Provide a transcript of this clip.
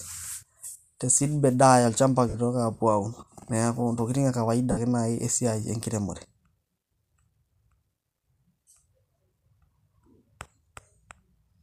,te seedbed aaya olchamba kitok apuo aun. Neeku ntokitin e kawaida ake nai esiai enkiremore.